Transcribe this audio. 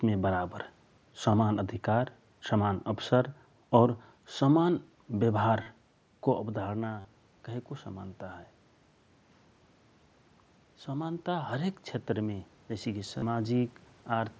बराबर समान अधिकार समान अवसर और समान व्यवहार को अवधारणा कहेको समान्ता हए । समान्ता हरेक क्षेत्रमे जसे कि समाजिक